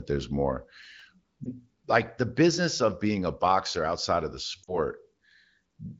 there's more. Like the business of being a boxer outside of the sport,